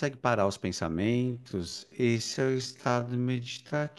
parar os pensamentos, esse é o estado meditativo.